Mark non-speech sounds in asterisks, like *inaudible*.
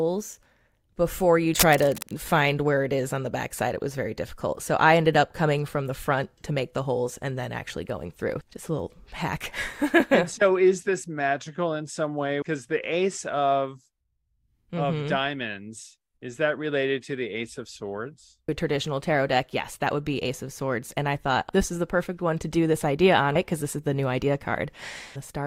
holes before you try to find where it is on the backside, it was very difficult. So I ended up coming from the front to make the holes and then actually going through. Just a little hack. and *laughs* so is this magical in some way? Because the ace of of mm-hmm. diamonds is that related to the Ace of Swords? A traditional tarot deck, yes, that would be Ace of Swords. And I thought this is the perfect one to do this idea on it because this is the new idea card. The